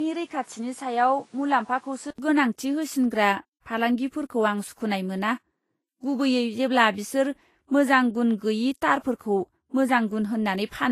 रैखाथिनि सायाव मुलाम्फाखौसो गोनांथि होसिनग्रा फालांगिफोरखौ आं सुखुनाय मोना, गुबैयै जेब्ला बिसोर मोजां गुन गोयि तारफोरखौ मोजां गुन होन्नानै फानो।